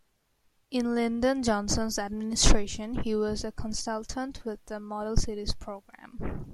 In Lyndon Johnson's administration he was a consultant with the Model Cities Program.